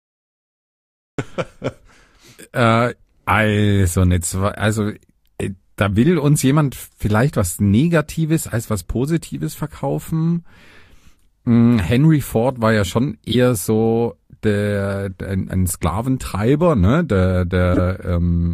Äh, also, ne, also äh, da will uns jemand vielleicht was Negatives als was Positives verkaufen. Hm, Henry Ford war ja schon eher so der, der ein, ein, Sklaventreiber, ne? der, der ähm,